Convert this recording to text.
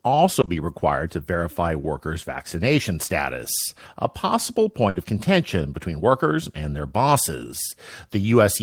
also be required to verify workers' vaccination status, a possible point of contention between workers and their bosses. The U.S.